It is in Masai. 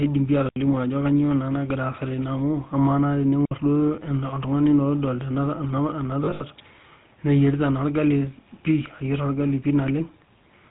ajo kainyoo nagira aasa amu ,ama naa teningor oltungani naa odolita ena tasat, mee eyierita naa orgali eyierita orgali pi naleng.